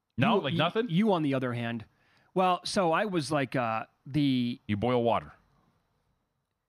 No, you, like nothing. You, on the other hand, well, so I was like uh, the. You boil water.